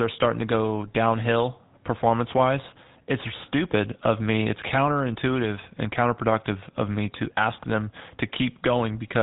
they're starting to go downhill performance wise, it's stupid of me. It's counterintuitive and counterproductive of me to ask them to keep going because